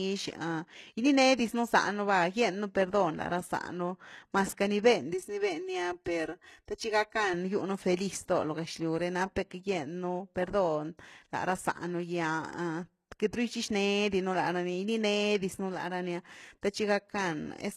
nix ginii ne diz nú zánu va, gien nú perdón la ra zánu mas ca ni vén diz ni vén ni’a per the tchi gackan giu nú feliz dóh lo gëxlyw re, napnú que giennu perdón la ra zá nu gy’a queity rugichich né di nú la rani’a, gininee diz nú lara ni’a the chi gackan esque